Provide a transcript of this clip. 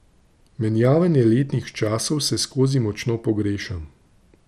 Menjavanje letnih časov vseskozi močno pogrešam.